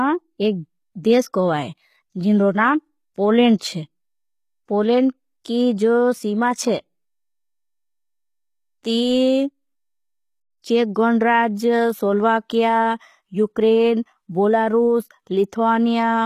मा एक देश कोई, जिनरो नाम पोलेंड छे पोलेंड की जो। सीमा छे ती चेक गौनराज, सौल्वाकिया, यूक्रेन, बोलारूस। लिथ्वानिया